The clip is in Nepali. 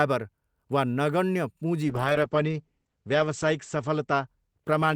बराबर वा नगण्य पुँजी भएर पनि व्यावसायिक सफलता प्रमाणित